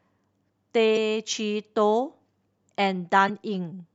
Tay Chee Toh and Dan Ying